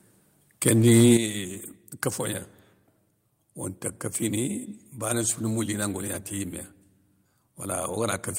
kéni, kofogna, onta kéfini, bané soune mouli na goligna ti yiméya wala, ogana kéfi